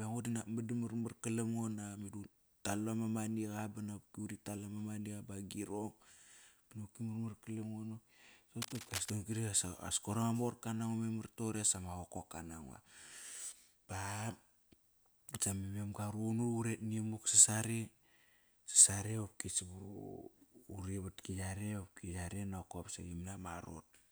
da meda marmar kalam ngo nak. Meda utal ama maniqa ba noqopki uri tal ama maniqa ba agirong. Sop dopkias koir kri ama morka nango memar toqori as ama qokoka nango. Ba sama mem ga ruqun nut uret nimuk sasare. Sasare qopki savaru urivatki yare qopki yare nokop saqi mania ma rot.